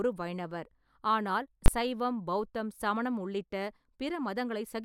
ஒரு வைணவர், ஆனால் சைவம், பௌத்தம், சமணம் உள்ளிட்ட பிற மதங்களைச்